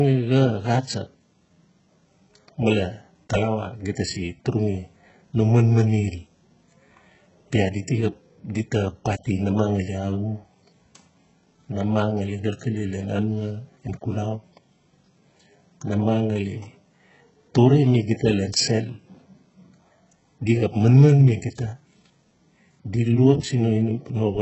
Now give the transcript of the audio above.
turagi xa xatsap. male tawala. gi tase turagi no manmanel bia di ti xap ati ngali axuu. namang ngali xalkale ian anua en xulau na mang ngali tore mi gita ian sel. xap manman mi gita. di lot sin no